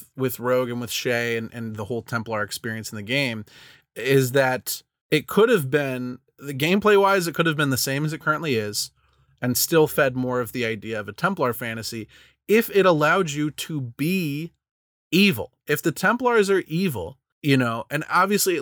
with rogue and with shay and, and the whole templar experience in the game is that it could have been the gameplay wise it could have been the same as it currently is and still fed more of the idea of a templar fantasy if it allowed you to be evil. If the Templars are evil, you know, and obviously,